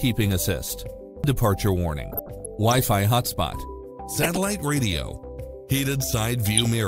Keeping Assist, Departure Warning, Wi-Fi Hotspot, Satellite Radio, Heated Side View